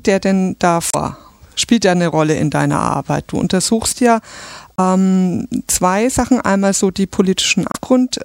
der denn da vor? spielt ja eine Rolle in deiner Arbeit. Du untersuchst ja ähm, zwei Sachen. Einmal so die politischen aufgrund